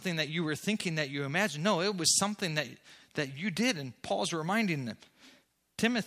that you were thinking that you imagined. No, it was something that, that you did. And Paul's reminding them,